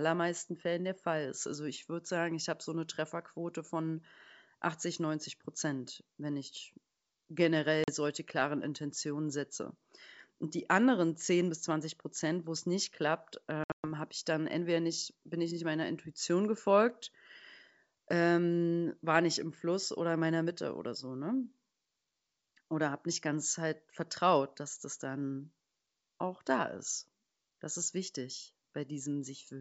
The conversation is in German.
allermeisten Fällen der Fall ist. Also ich würde sagen, ich habe so eine Trefferquote von 80, 90 Prozent, wenn ich generell solche klaren Intentionen setze. Und die anderen 10 bis 20 Prozent, wo es nicht klappt, ähm, habe ich dann entweder nicht, bin ich nicht meiner Intuition gefolgt, ähm, war nicht im Fluss oder in meiner Mitte oder so, ne? Oder habe nicht ganz halt vertraut, dass das dann auch da ist. Das ist wichtig bei diesem sich